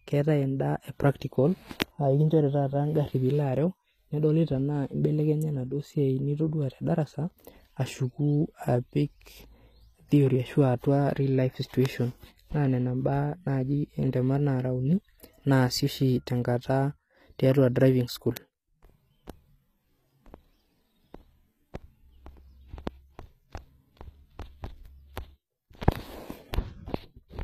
keetae enda epractical aa ekinchori taata engari pilo areu , nedoli tenaa imbelekenya enaduo siai nitodua tedarasa ashuku apik atua theory ashu real life situation. Naa nena mbaa naji intemat uni , naasi oshi tenkata tiatua driving school .